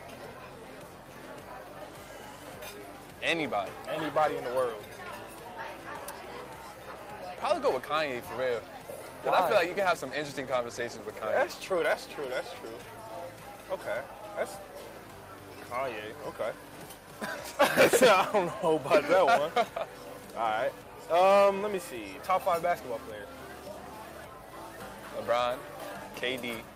Anybody. Anybody in the world. Probably go with Kanye for real. Because I feel like you can have some interesting conversations with Kanye. That's true. That's true. That's true. Okay. That's Kanye. Okay. I don't know about that one. All right. Um, let me see. Top five basketball players. LeBron, KD,